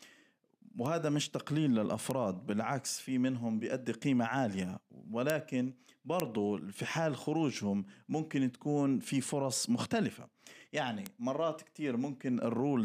وهذا مش تقليل للأفراد بالعكس في منهم بيأدي قيمة عالية ولكن برضو في حال خروجهم ممكن تكون في فرص مختلفة يعني مرات كتير ممكن الرولز